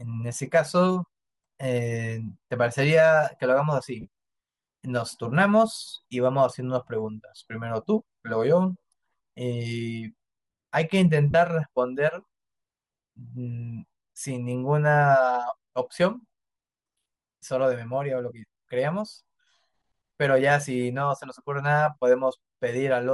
En ese caso, eh, ¿te parecería que lo hagamos así? Nos turnamos y vamos haciendo unas preguntas. Primero tú, luego yo. Y hay que intentar responder mm, sin ninguna opción, solo de memoria o lo que creamos. Pero ya si no se nos ocurre nada, podemos pedir al